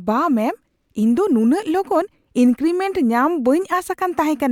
ᱵᱟᱦ, ᱢᱮᱢ ! ᱤᱧ ᱫᱚ ᱱᱩᱱᱟᱹᱜ ᱞᱚᱜᱚᱱ ᱤᱱᱠᱨᱤᱢᱮᱱᱴ ᱧᱟᱢ ᱵᱟᱹᱧ ᱟᱥ ᱟᱠᱟᱱ ᱛᱟᱦᱮᱸ ᱠᱟᱱᱟ